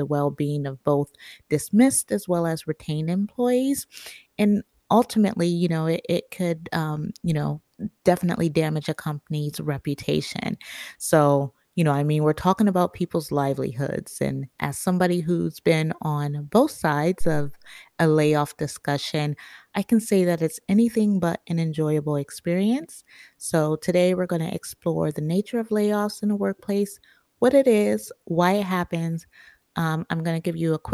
the well being of both dismissed as well as retained employees and ultimately you know it, it could um, you know definitely damage a company's reputation so you know, I mean, we're talking about people's livelihoods. And as somebody who's been on both sides of a layoff discussion, I can say that it's anything but an enjoyable experience. So today we're going to explore the nature of layoffs in the workplace, what it is, why it happens. Um, I'm going to give you a